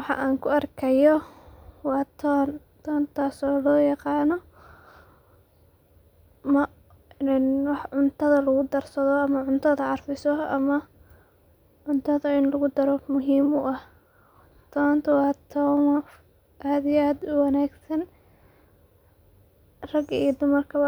waxan ku arkayo waa ton, tontas oo loqano wax cuntada lagu tarsado oo cuntada carfiso cuntada in lagudaro muhim uu ah, tontu waa toon aad uwagsan raga iyu dumarku